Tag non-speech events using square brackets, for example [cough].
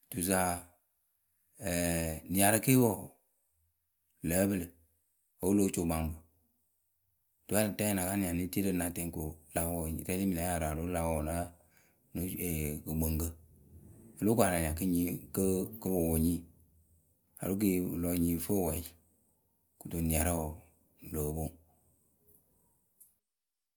Tusa [hesitation] niarǝ ke wɔɔ lǝ́ǝ pɨlɨ wǝ́ lóo co wǝkpaŋkpǝ. Tuwe a la tɛŋ wǝ́ ŋ na ka nia lë dierǝ ŋ na tɛŋ ko wɔɔ, la wɔ enyipǝ rɛ lemi la nyarʊ alo la wɔ nɨ kɨkpǝŋkǝ. Olóo koru a nia kɨ pɨ wʊ nyi amaa alo kɨ pɨ lɔ nyi pɨ fɨ pɨ pwɛyɩ. Kɨto niarǝ wɔɔ, loo poŋ.